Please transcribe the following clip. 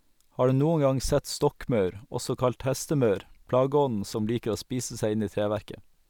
Har du noen gang sett stokkmaur , også kalt hestemaur , plageånden som liker å spise seg inn i treverket?